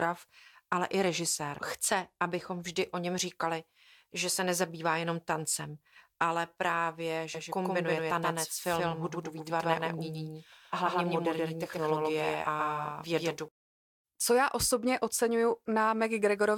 ale i režisér. Chce, abychom vždy o něm říkali, že se nezabývá jenom tancem, ale právě, že kombinuje tanec, film, hudbu, výtvarné umění a hlavně moderní technologie a vědu. Co já osobně oceňuji na McGregorově